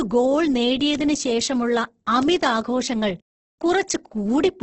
Goal നേടിയതിന് ശേഷമുള്ള അമിതാഘോഷങ്ങൾ കുറച്ച് കൂടിപ്പോയി.